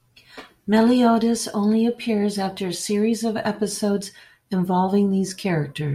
Meliodas only appears after a series of episodes involving these characters.